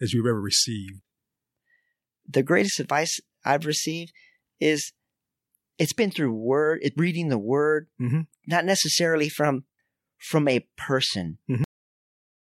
that you've ever received? The greatest advice I've received is it's been through word, it, reading the word, mm-hmm. not necessarily from from a person, mm-hmm.